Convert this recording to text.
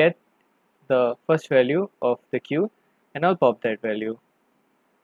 get the first value of the q and I'll pop that value